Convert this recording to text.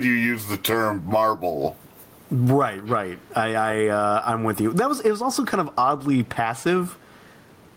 you use the term marble? Right, right. I I uh, I'm with you. That was it was also kind of oddly passive.